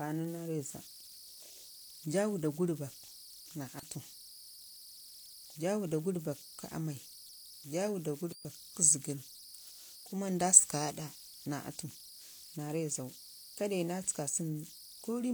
aampani na reza, jaa wəda gurra5ak na kə aamai, jaa wəɗa gurr5ak kə zəggərr kuma nda səkka aaɗa naa atu na rezau, ko rri